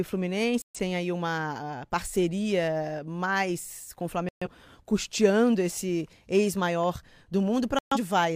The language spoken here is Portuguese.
e Fluminense, tem aí uma parceria mais com o Flamengo custeando esse ex-maior do mundo. Para vai